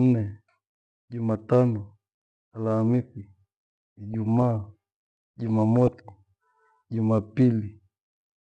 jumatano, alhamithi, ijumaa, jumamothi, jumapili